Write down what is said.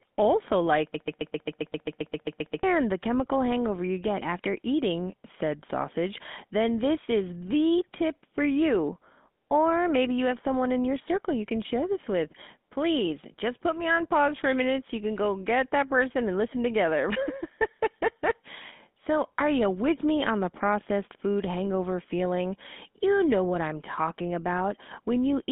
also like stand the chemical hangover you get after eating said sausage, then this is the tip for you. Or maybe you have someone in your circle you can share this with. Please just put me on pause for a minute so you can go get that person and listen together. So, are you with me on the processed food hangover feeling? You know what I'm talking about when you